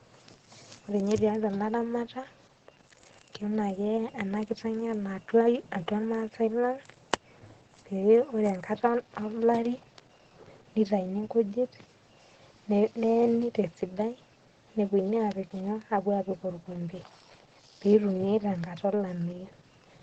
. Ore ninye tiatua ilaramatak kena ena kiteng' tiatua irmasae lang' pee ore enkata olari, nitaini inkujit neeni tesidai neponunui apik inyooo? Orkombe. Pitumiai tenkata olameyu.